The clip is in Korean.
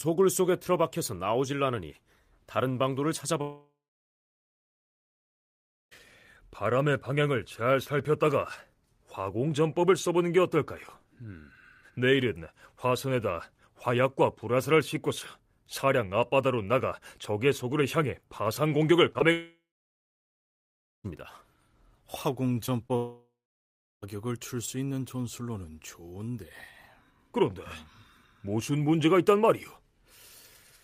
소굴 속에 틀어박혀서 나오질 않으니 다른 방도를 찾아봐야겠습니다. 바람의 방향을 잘 살폈다가 화공전법을 써보는 게 어떨까요? 음. 내일은 화선에다 화약과 불화살을 싣고서 사량 앞바다로 나가 적의 소굴을 향해 파상 공격을 감행합시다. 좋겠습니다. 화공전법이 타격을 줄 수 있는 전술로는 좋은데. 그런데 무슨 문제가 있단 말이오?